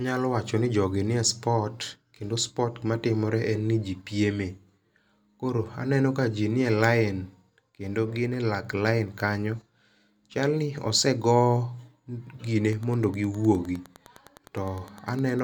Anyalo wacho ni jogi ni e sport, kendo sport ,matimore en ni ji pieme. Koro aneno ka ji nie line. Lendo gine lak line kanyo. Chalni osego gine mondo giwuogi. To aneno